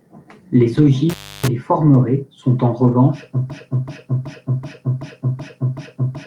Les ogives les formerets sont en revanche en plein